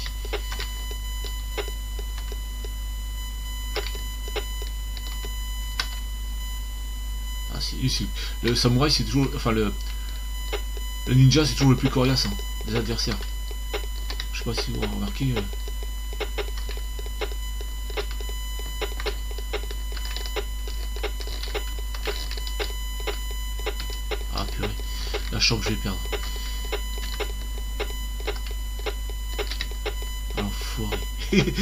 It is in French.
Ah, le samouraï, c'est toujours... Enfin, le, le ninja, c'est toujours le plus coriace hein, des adversaires. Je sais pas si vous remarquez... Euh. Ah purée, la chambre je vais perdre.